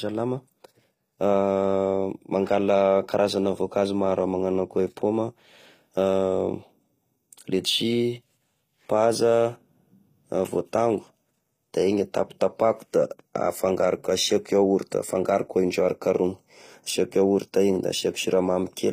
hasalama, mangala karazana voankazo maro magnano akô e pôma, letchi ,paza, voatango, da iny e tapatapako da afangaroko asiako yaourt, afangaroko eo indreo arokaroina, asiako yaourta iny da asiako siramamy kely